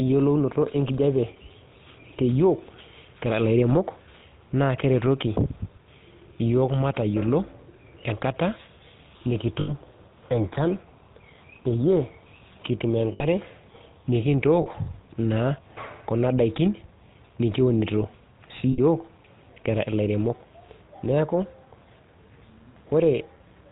eyioloto enkijape kira laremok na keretoki yiok matayiolo enkata nikitum enchan pekitum enkarebmikintook kuna dakin nikiunito siyiok kira lairemok neaku ore